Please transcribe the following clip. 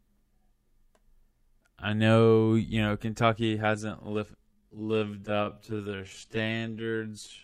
I know you know Kentucky hasn't li- lived up to their standards,